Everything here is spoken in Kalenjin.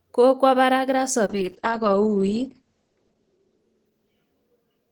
Kokwo barak ra sobet akouit.